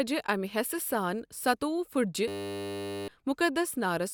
کَجہِ أمۍ ہٮ۪سہٕ سان ستووُہ پُھٹجہِ مُقِدس نارس